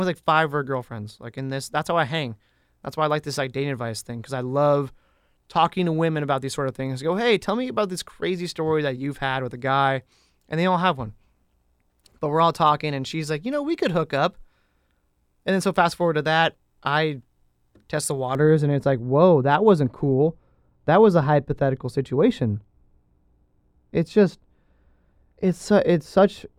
with like five of her girlfriends. Like in this, that's how I hang. That's why I like this like dating advice thing because I love talking to women about these sort of things. I go, hey, tell me about this crazy story that you've had with a guy, and they all have one. But we're all talking, and she's like, you know, we could hook up. And then so fast forward to that, I test the waters, and it's like, whoa, that wasn't cool. That was a hypothetical situation. It's just, it's it's such